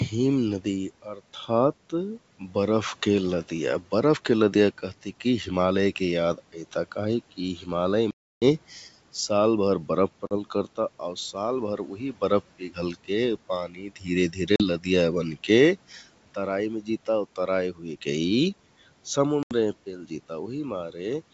हिम नदी अर्थात् बरफके लदिया, बरफके लदिया कहति की हिमालयके याद अइता । काहिककि हिमालयमे साल भर बरफ परल कर्ता आउ सालभर उही बरफ पिघल के पानी धिरे धिरे लदिया बनके तराईमे जिता । आउ तराई हुइके यि समुन्द्रमे पेल जिता उहि मारे